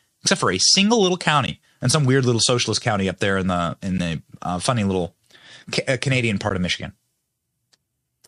except for a single little county and some weird little socialist county up there in the in the uh, funny little ca- uh, Canadian part of Michigan.